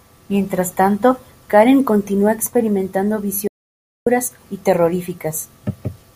Mientras tanto, Karen continúa experimentando visiones oscuras y terroríficas.